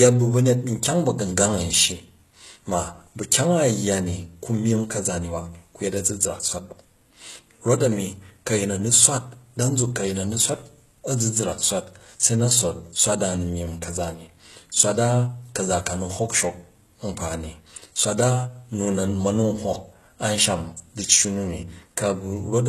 ryat bu banyet, nkyang bagnugang an shyi, ma bu kyang ni ba, ku myim kaza ni ba, ku yet azizrak swat bu. Rot-ami, ku a̱yin a̱ni swat da̱ nzuk, ku a̱yin a̱n swat a̱zizrak swat se na̱ swat swat a ni myim ka̱za ni, swat a kaza, ka ni hok shok nkpa ni, swat a nu na̱ ma̱ ni n hok a̱nshan diccu ni ni, ku̱ a bu rot